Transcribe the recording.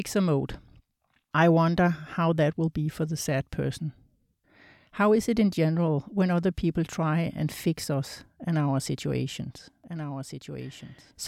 fixer mode, I wonder how that will be for the sad person. How is it in general when other people try and fix us and our situations?